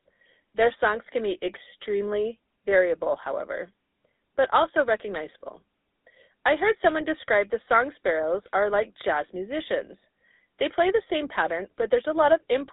Their songs can be extremely variable, however, but also recognizable. I heard someone describe the song sparrows are like jazz musicians. They play the same pattern, but there's a lot of